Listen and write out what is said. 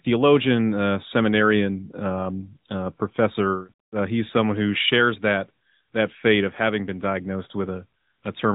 theologian, uh, seminarian, um, uh, professor. Uh, he's someone who shares that that fate of having been diagnosed with a a terminal